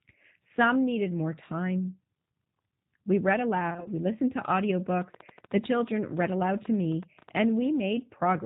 Some needed more time. We read aloud, we listened to audiobooks, the children read aloud to me, and we made progress